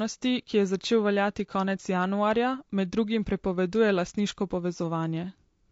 dejavnosti, ki je začel veljati konec januarja, med drugim prepoveduje lastniško povezovanje.